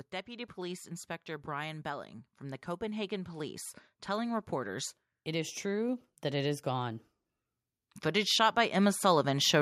with Deputy Police Inspector Brian Belling from the Copenhagen Police telling reporters It is true that it is gone. Footage shot by Emma Sullivan showed